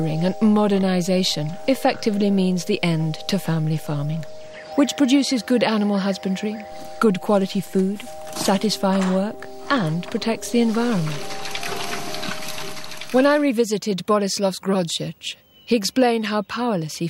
and modernisation effectively means the end to family farming, which produces good animal husbandry, good quality food, satisfying work, and protects the environment. When I revisited Borislav's Grodzic, he explained how powerless he